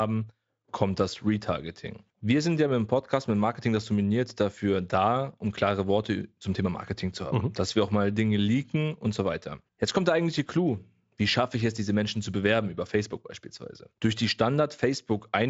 haben, kommt das Retargeting. Wir sind ja mit dem Podcast, mit Marketing, das dominiert, dafür da, um klare Worte zum Thema Marketing zu haben, mhm. dass wir auch mal Dinge leaken und so weiter. Jetzt kommt der eigentliche Clou. Wie schaffe ich es, diese Menschen zu bewerben, über Facebook beispielsweise? Durch die Standard-Facebook-Einstellung